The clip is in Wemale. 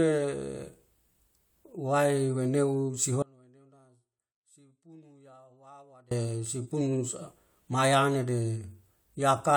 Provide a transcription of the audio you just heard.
wai waineu sihonu yawawade sipunu manede yakle